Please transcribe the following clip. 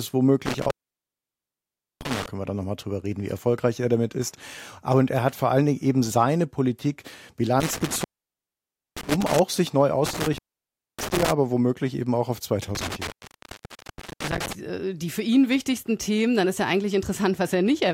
womöglich können wir dann nochmal drüber reden, wie erfolgreich er damit ist. Und er hat vor allen Dingen eben seine Politik Bilanz auch sich neu aber womöglich eben auch auf 2024 äh, die für ihn wichtigsten Themen, dann ist ja eigentlich interessant, was er nicht